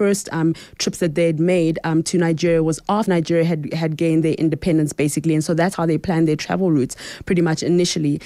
first um, trips that they had made um, to Nigeria was after Nigeria had, had gained their independence, basically. And so that's how they planned their travel routes pretty much initially.